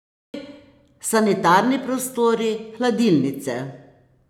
sanitarni prostori, hladilnice.